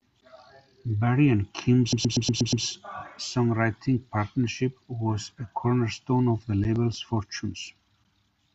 Barry and Kim's songwriting partnership was a cornerstone of the label's fortunes.